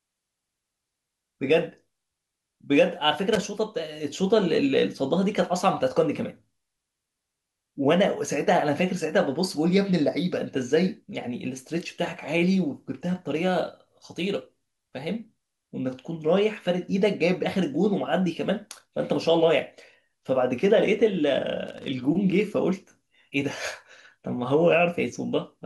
بجد بجد على فكره الشوطه بتا... الشوطه اللي اللي صدها دي كانت اصعب من بتاعت كاندي كمان وانا ساعتها انا فاكر ساعتها ببص بقول يا ابن اللعيبه انت ازاي يعني الاسترتش بتاعك عالي وجبتها بطريقه خطيره فاهم وانك تكون رايح فارد ايدك جايب اخر الجون ومعدي كمان فانت ما شاء الله يعني فبعد كده لقيت ال- الجون جه فقلت ايه ده طب ما هو يعرف يصوم ده